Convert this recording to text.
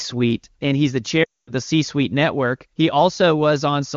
Suite, and he's the chairman of the C Suite Network. He also was on